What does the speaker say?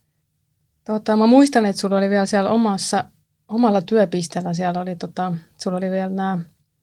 Tota, mä muistan, että sulla oli vielä siellä omassa, omalla työpisteellä, siellä oli, tota, sulla oli vielä nämä